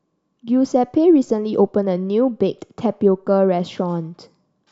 Giuseppe recently opened a new Baked Tapioca restaurant